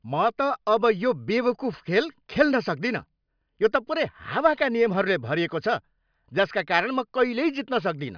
म त अब यो बेवकुफ खेल खेल्न सक्दिनँ। यो त पुरैै हावाका नियमहरूले भरिएको छ जसका कारण म कहिल्यै जित्न सक्दिनँ।